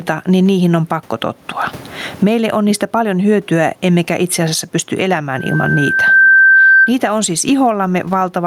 niin niihin on pakko tottua. Meille on niistä paljon hyötyä, emmekä itse asiassa pysty elämään ilman niitä. Niitä on siis ihollamme valtavasti,